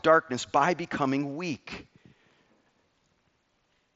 darkness by becoming weak.